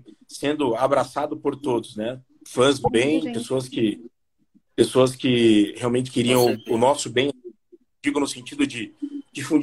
sendo abraçado por todos, né? Fãs do bem, Sim, pessoas que pessoas que realmente queriam o, o nosso bem, digo no sentido de difundir